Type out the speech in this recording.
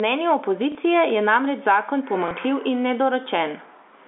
mnenju opozicije je namreč zakon pomanjkljiv in nedorečen.